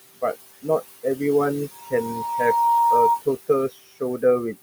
but not everyone can have A total shoulder